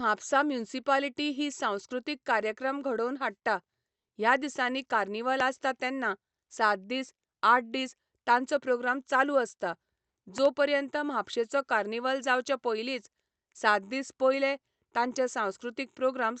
म्हापसां municipality ही सांस्कृतिक कार्यक्रम घडोवन हाडटा ह्या दिसांनी कार्निवल आसतां तेन्ना सात दीस आठ दीस तांचो प्रोग्राम चालू आसता जो पर्यंत म्हापशेचो कार्निवल जावच्या पयलींच सात दीस पयलें तांचे सांकृतिक प्रोग्राम